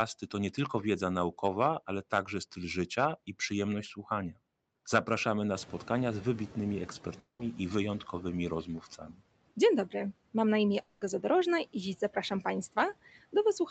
to nie tylko wiedza naukowa, ale także styl życia i przyjemność słuchania. Zapraszamy na spotkania z wybitnymi ekspertami i wyjątkowymi rozmówcami. Dzień dobry, mam na imię Zadrożna i dziś zapraszam Państwa do wysłuchania